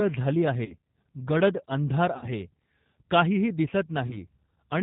झाली आहे, गडद अंधार आहे, कांहीही दिसत नाही आणि